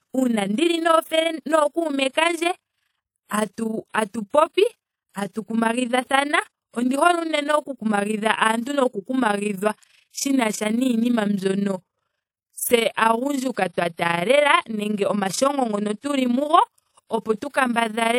uuna ndili noofelende nookume kandje. atu- atu popi. tatu kumigadhathana. Ondi hole unene oku kumagidha aantu noku kumagidhwa shinasha niinima mbyono tse aagundjuka gwa taalela nenge omashongo ngono tuli mugo. opo tu kambadhale